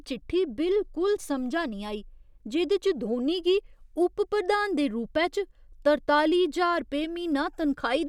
चिट्ठी बिल्कुल समझा निं आई जेह्‌दे च धोनी गी उप प्रधान दे रूपै च तरताली ज्हार रपेऽ म्हीना तन्खाही